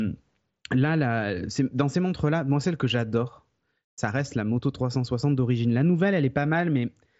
là, là dans ces montres-là, moi, celle que j'adore, ça reste la Moto 360 d'origine. La nouvelle, elle est pas mal, mais